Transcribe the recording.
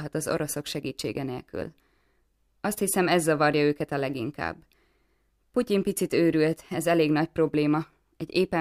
az oroszok segítsége nélkül. Azt hiszem ez zavarja őket a leginkább. Putyin picit őrült, ez elég nagy probléma. Egy épelméjű